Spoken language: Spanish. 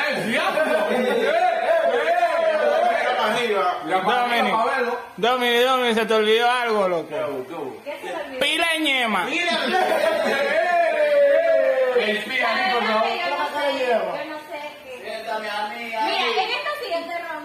el diablo. Domini, Domini, Domini, se te olvidó algo, loco. Pila te olvidó? Pila en yema.